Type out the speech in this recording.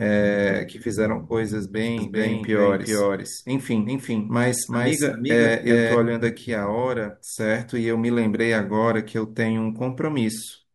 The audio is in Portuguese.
é, que fizeram coisas bem, bem piores. Enfim, mas, amiga, é, eu estou olhando aqui a hora, certo? E eu me lembrei agora que eu tenho um compromisso.